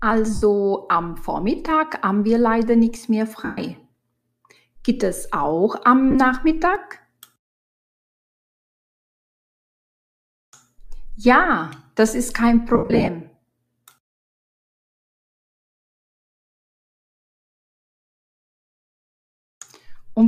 Also am Vormittag haben wir leider nichts mehr frei. Gibt es auch am Nachmittag? Ja, das ist kein Problem. Um